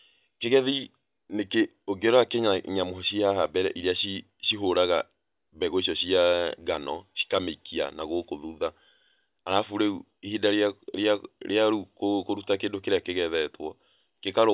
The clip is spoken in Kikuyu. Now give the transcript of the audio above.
Kĩgethi ũngĩrora nyamũ cĩa haha mbere iria cihũraga mbegũ icio cia ngano cikamĩikia nagũkũ thũtha, arabu rĩũ, ihinda rĩa, ria riu, kũruta kĩrĩa kĩgethetwo gĩkarũgama